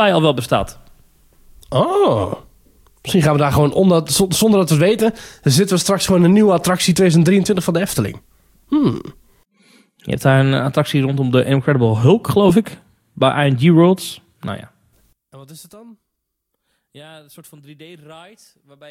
al wel bestaat. Oh. Misschien gaan we daar gewoon, zonder dat we het weten, zitten we straks gewoon een nieuwe attractie 2023 van de Efteling. Hmm. Je hebt daar een attractie rondom de Incredible Hulk, geloof ik. Bij ING Worlds. Nou ja. En wat is het dan? Ja, een soort van 3D-ride, waarbij